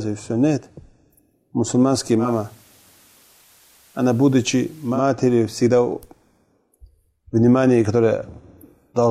и все, нет. Мусульманская мама, она, будучи матерью, всегда внимание, которое